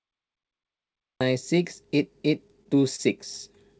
nine six eight eight two six